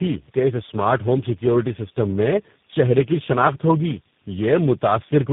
تھی کہ اس سمارٹ ہوم سیکیورٹی سسٹم میں چہرے کی شناخت ہوگی۔ یہ متاثر